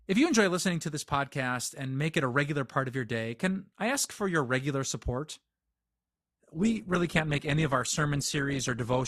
If you enjoy listening to this podcast and make it a regular part of your day, can I ask for your regular support? We really can't make any of our sermon series or devotions